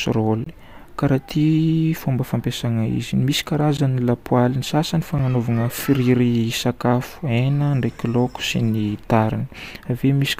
casseroly. Karaha ty fomba fampiasana izy. Misy karazagny ny lapoaly. Ny sasany fagnanovana friry sakafo: hena, ndraiky laoko sy ny tariny. Ave misy